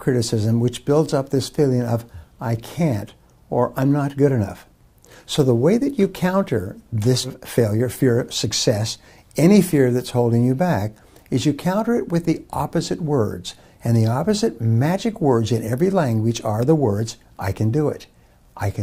criticism, which builds up this feeling of I can't, or I'm not good enough. So the way that you counter this of failure, fear of success, any fear that's holding you back, is you counter it with the opposite words. And the opposite magic words in every language are the words, I can do it, I can